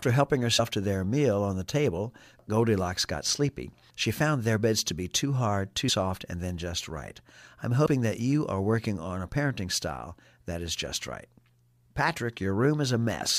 After helping herself to their meal on the table, Goldilocks got sleepy. She found their beds to be too hard, too soft, and then just right. I'm hoping that you are working on a parenting style that is just right. Patrick, your room is a mess.